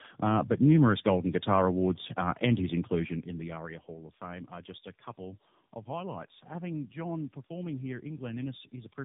uh, but numerous Golden Guitar Awards uh, and his inclusion in the ARIA Hall of Fame are just a couple of highlights. Having John performing here in Glen Innes is a